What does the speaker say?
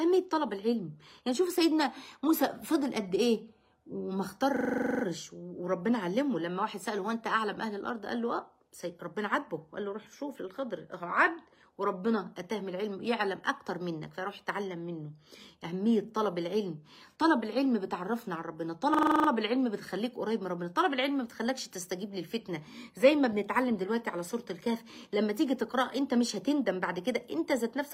اهميه طلب العلم يعني شوف سيدنا موسى فضل قد ايه وما اخترش وربنا علمه لما واحد ساله هو انت اعلم اهل الارض قال له اه ربنا عاتبه وقال له روح شوف الخضر عبد وربنا اتهم العلم يعلم اكتر منك فروح اتعلم منه اهميه طلب العلم طلب العلم بتعرفنا على ربنا طلب العلم بتخليك قريب من ربنا طلب العلم ما بتخلكش تستجيب للفتنه زي ما بنتعلم دلوقتي على سوره الكهف لما تيجي تقرا انت مش هتندم بعد كده انت ذات نفسك